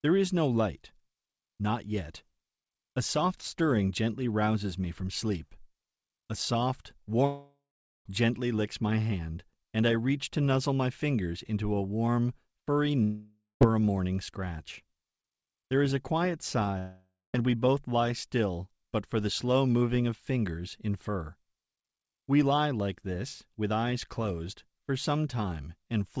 There is no light. Not yet. A soft stirring gently rouses me from sleep. A soft, warm gently licks my hand, and I reach to nuzzle my fingers into a warm, furry for a morning scratch. There is a quiet sigh, and we both lie still but for the slow moving of fingers in fur. We lie like this, with eyes closed, for some time and